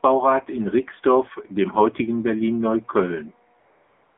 Stadtbaurat in Rixdorf, dem heutigen Berlin-Neukölln.